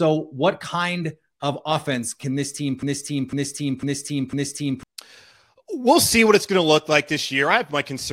So, what kind of offense can this team put We'll see what it's going to look like this year. I have my concerns.